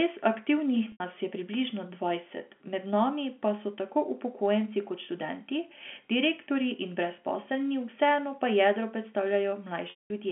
aktivnih nas je približno dvajset, med nami pa so tako upokojenci kot študenti, direktorji in brezposelni, vseeno pa jedro predstavljajo mlajši ljudje.